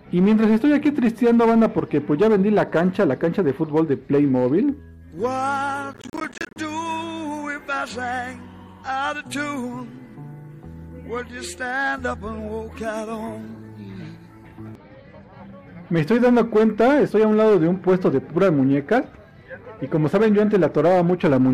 Y mientras estoy aquí tristeando, banda, porque pues ya vendí la cancha, la cancha de fútbol de Playmobil. Me estoy dando cuenta, estoy a un lado de un puesto de puras muñecas y como saben, yo antes la toraba mucho la